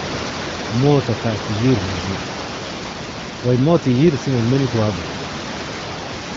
mooto kaa ti yir murŋo wey mooto yir siŋek menik waagu